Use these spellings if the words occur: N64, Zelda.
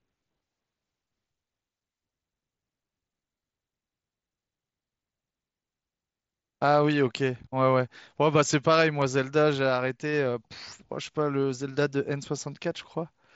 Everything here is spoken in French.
Ah oui, ok. Ouais, ouais. Ouais, bah c'est pareil, moi, Zelda, j'ai arrêté, euh, pff, oh, je sais pas, le Zelda de N64, je crois.